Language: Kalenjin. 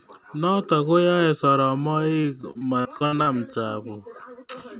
Nitok koaey soromaik matkonem chapuk